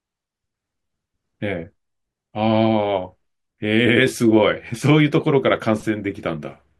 ええ。ああ。ええ、すごい。そういうところから感染できたんだ。